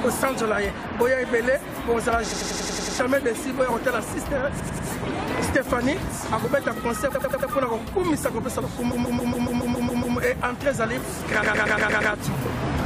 kosanzola ye boya ebele bozala jamais desi boya kotela sister stéphanie akobeta conseil mpona kokumisa kopesa lokumu e entré ezali gratuit